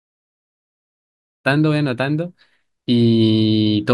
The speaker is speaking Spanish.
pero listo, listo, voy anotando, voy anotando y todo